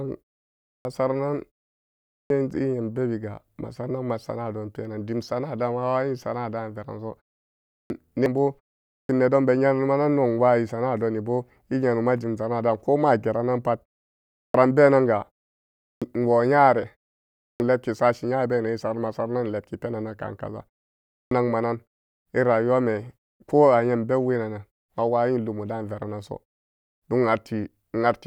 nag masaranan nyen eyam bebiga masaranan ma sana'a don penan dim sana'a da'an mawayin sanab da'an veranso dim kafin ne donbe nyenama nan nog enwayi sana'a donibo e-nyenuma jum sana'a da'an ko ma gerananpat asaran benanga enwo nyare enlepki sashi nyabena esaran masaranan enlepki penan na ka'an kaza ngma nan e-rayuwame ko ayam beb wenan-nan mawayin lumo daan verangso don en-atti en-atti